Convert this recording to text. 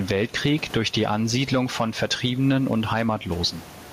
Weltkrieg durch die Ansiedlung von Vertriebenen und Heimatlosen.